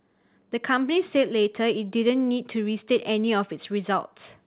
the company said later it didn't need to restate any of its results